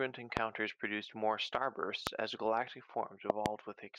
encounters produced more starbursts as galactic forms evolved with the